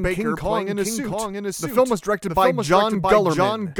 Baker playing King Kong in a suit. The film was directed by John